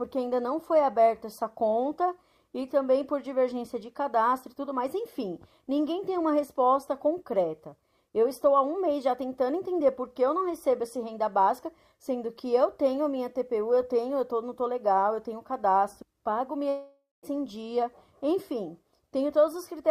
porque ainda não foi aberta essa conta e também por divergência de cadastro e tudo mais. Enfim, ninguém tem uma resposta concreta. Eu estou há um mês já tentando entender por que eu não recebo esse renda básica, sendo que eu tenho a minha TPU, eu tenho, eu tô, não estou legal, eu tenho cadastro, pago minha em dia, enfim, tenho todos os critérios